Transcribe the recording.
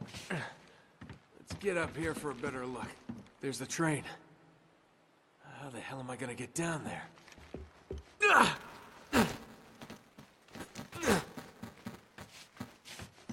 get up here for a better look. There's the train. How the hell am I gonna get down there?